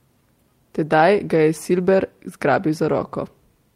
Tedaj ga je Silber zgrabil za roko.